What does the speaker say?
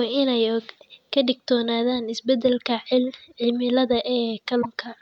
waa inay ka digtoonaadaan isbeddelka cimilada ee kalluunka.